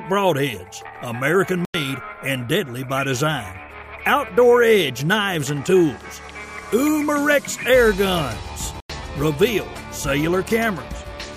Broadheads, American made and deadly by design. Outdoor Edge knives and tools, Umarex air guns, Reveal cellular cameras,